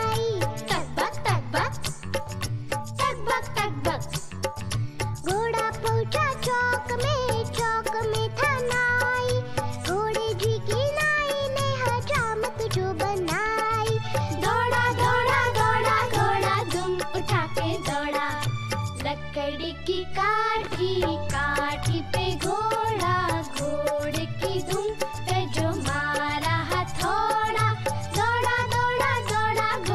काठी काठी पे घोड़ा